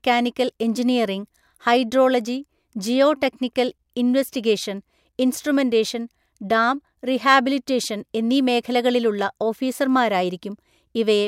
mechanical‍ engineering, hydrology, geo technical investigation‍, instrumentation‍, dam rehabilitation‍, എന്നീമേഖലകളിലുള്ള ഓഫീസര്‍മാരായിരിക്കും ഇവയെ